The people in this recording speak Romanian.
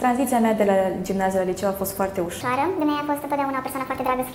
tranziția mea de la gimnaziu la liceu a fost foarte ușoară. Dumnezeu a fost întotdeauna o persoană foarte dragă